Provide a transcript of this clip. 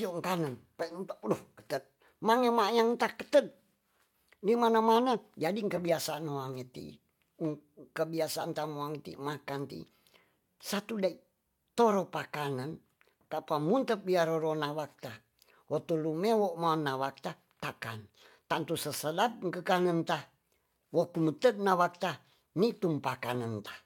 siong kanen penun ta udu ketet mange mayang ta ketet di mana mana jading kebiasan o angee tii ung kebiasaan ta moange ti makan ti satu dai toro pakanen kapa muntet biaro rona wakta wo tulu mewo ma mina wata takan tantu sesedap ung kekanen ta wo kumetet nawat ta ni tumpakanen ta